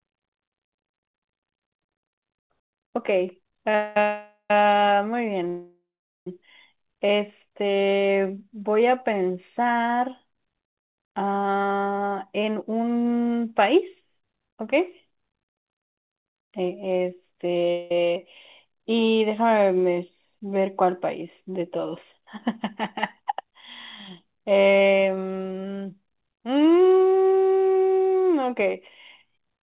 ok. Ah, muy bien. Este, voy a pensar ah, en un país, ¿ok? Eh, Este, y déjame me- ver cuál país de todos. Em, mm, ok.